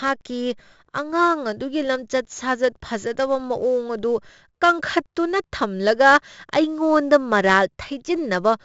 ꯅꯍꯥꯛꯀꯤ ꯑꯉꯥꯡ ꯑꯗꯨꯒꯤ ꯂꯝꯆꯠ ꯁꯥꯖꯠ ꯐꯖꯗꯕ ꯃꯑꯣꯡ ꯑꯗꯨ ꯀꯟꯈꯠꯇꯨꯅ ꯊꯝꯂꯒ ꯑꯩꯉꯣꯟꯗ ꯃꯔꯥꯜ ꯊꯩꯖꯤꯟꯅꯕ